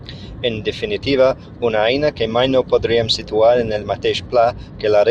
En definitiva: una eina que mai no podríem situar en el mateix pla que la